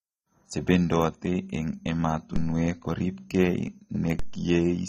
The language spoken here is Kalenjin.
Chebendote eng' ematunwek koriib kee neg'